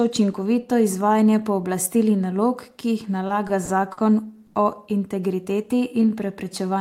učinkovito izvajanje pooblastil in nalog, ki jih nalaga zakon o integriteti in preprečevanju